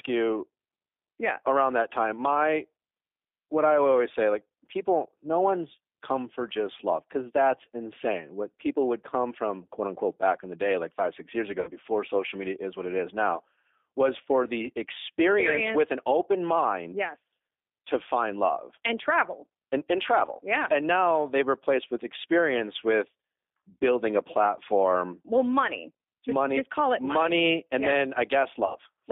you, yeah, around that time, my, what I always say, like people, no one's come for just love because that's insane. What people would come from, quote unquote, back in the day, like five, six years ago, before social media is what it is now, was for the experience, experience. with an open mind. Yes. To find love and travel and, and travel. Yeah. And now they've replaced with experience with building a platform. Well, money. Just, money. Just call it money. money and yeah. then I guess love.